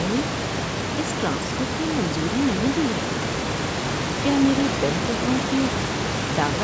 نے اس ٹرانسفر کی منظوری نہیں دی ہے۔ کیا میرے بینک اکاؤنٹ میں ڈاکہ